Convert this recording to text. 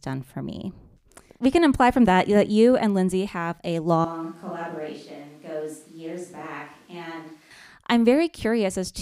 done for me we can imply from that that you and Lindsay have a long collaboration, goes years back. And I'm very curious as